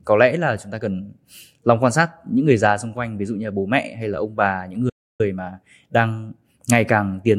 có lẽ là chúng ta cần long quan sát những người già xung quanh ví dụ như là bố mẹ hay là ông bà những người mà đang ngày càng tiến